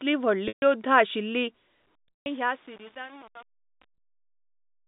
व्हडली योद्धा आशिल्ली, तें ह्या सिरिजान म्हाका खूब बऱ्या तरेन जाणून दिला.